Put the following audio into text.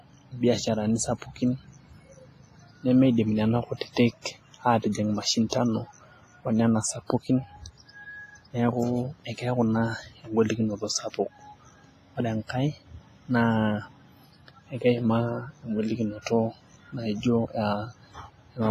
biasharani sapukin. nemeidim Nena kutitik aatijing mashindano onena sapukin. neeku ekeeku Ina egolikinoto sapuk. ore enkae naa ekeimaa egolikinoto naijo aa